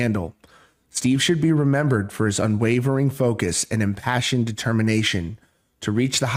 candle. Steve should be remembered for his unwavering focus and impassioned determination to reach the